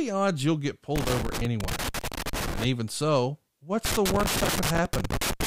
the odds you'll get pulled over anyway? And even so, What's the worst that could happen?